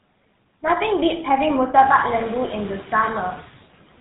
nothing beats having Murtabak Lembu in the summer